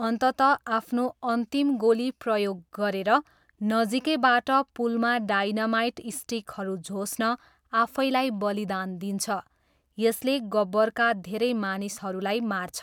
अन्ततः आफ्नो अन्तिम गोली प्रयोग गरेर नजिकैबाट पुलमा डाइनामाइट स्टिकहरू झोस्न आफैलाई बलिदान दिन्छ, यसले गब्बरका धेरै मानिसहरूलाई मार्छ।